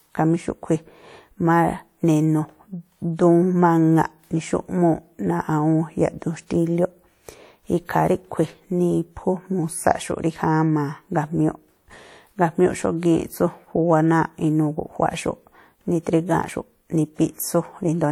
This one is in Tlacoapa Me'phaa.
khamí xúꞌkhui̱ má ne̱nu̱ duun maŋa̱ꞌ, ni̱xu̱ꞌmúúꞌ náa̱ꞌ awúún yaꞌduun xtílióꞌ. Ikhaa ríꞌkhui̱ niphú musáꞌxu̱ꞌ rí jáma̱a gajmiúꞌ gajmiúꞌ xógíínꞌ tsú júwá náa̱ꞌ inuu guꞌjuáꞌxu̱ꞌ, nitrigáa̱nꞌxu̱ꞌ nipíꞌtsú ríndo̱o